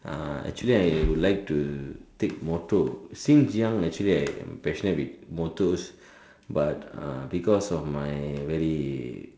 uh actually I would like to take motor since young actually I actually I'm motors but uh because of my very